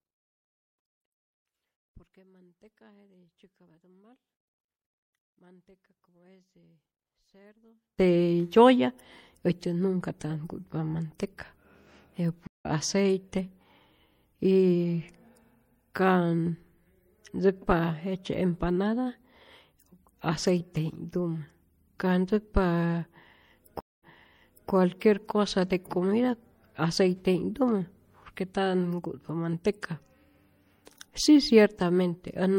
por que manteca jete tzyäjkapyatä mal, manteca como es de cerdo de yoya, äjtyät nunca ntatät nku'tpa manteca, je aceite y ka ntzäkpa jejtzye empanada aceiteji'knhtumä, ka ntzäkpa cualquier cosa de comida aceiteji'knhtumä por que ntatät nku'tpa manteca, si ciertamente äj